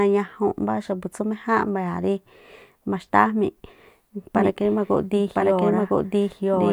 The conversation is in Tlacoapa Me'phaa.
nañajunꞌ mbáá xa̱bu̱ tsú méjáánꞌ mba̱ya̱a̱ rí maxtáá jmi̱ꞌ para que rí ma̱gúꞌdiin i̱jioo̱ rá rí